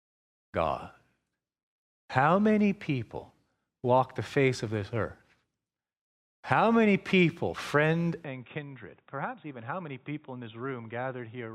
God. How many people walk the face of this earth? How many people, friend and kindred, perhaps even how many people in this room gathered here